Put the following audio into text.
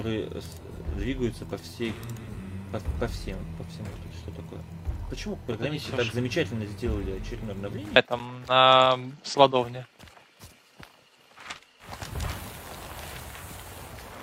которые двигаются по всей, по, по всем, по всему, что такое? Почему программисты так замечательно сделали очередное обновление? Э, там на сладовне.